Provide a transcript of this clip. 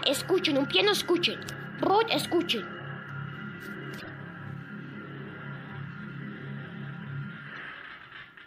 Escuchen, un piano, escuchen. Rod, escuchen.